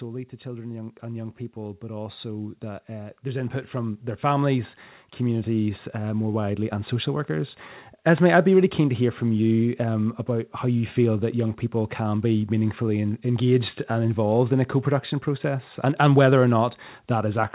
solely to children and young, and young people, but also that uh, there's input from their families, communities uh, more widely, and social workers. Esme, I'd be really keen to hear from you um, about how you feel that young people can be meaningfully in, engaged and involved in a co production process, and, and whether or not that is